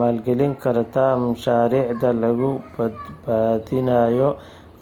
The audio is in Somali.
maalgelin kartaa mashaariicda lagu badbaadinayo